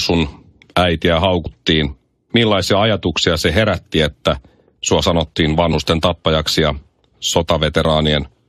sun äitiä haukuttiin. Millaisia ajatuksia se herätti, että sua sanottiin vanhusten tappajaksi ja sotaveteraanien